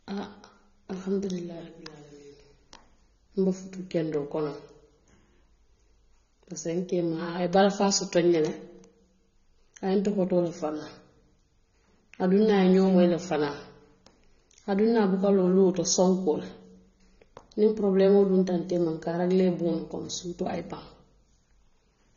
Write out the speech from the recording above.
Han, alihanmulaahi rabili aala miini n be futuu kendoo kono le pasiko n keemaa a ye balafaa soto n ñe le a ye n topoto le fanaŋ, aduŋ n niŋ ñoŋ moyi le fanaŋ, aduŋ n niŋ a buka loo luo to sonkoo la, niŋ porobuleemoo dunta n teema, a ka rekilee buŋo le kono suutoo a ye baŋ.